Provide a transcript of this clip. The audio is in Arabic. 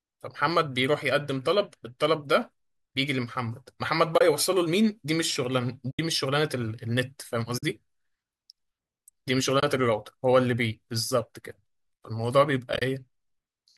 فمحمد بيروح يقدم طلب الطلب ده بيجي لمحمد محمد بقى يوصله لمين دي مش شغلانة دي مش شغلانة ال- النت فاهم قصدي دي مش شغلانة الراوتر هو اللي بيه بالظبط كده الموضوع بيبقى ايه